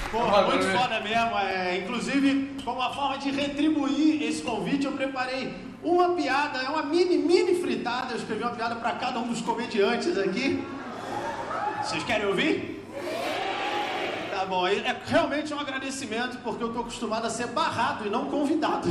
Porra, muito foda mesmo. É, inclusive, como uma forma de retribuir esse convite, eu preparei uma piada, é uma mini, mini fritada. Eu escrevi uma piada para cada um dos comediantes aqui. Vocês querem ouvir? bom. É, é realmente um agradecimento, porque eu tô acostumado a ser barrado e não convidado.